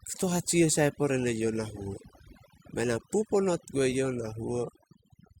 kato hatsia sai pore nin na huo. Be na pupu onot gue youh na huo.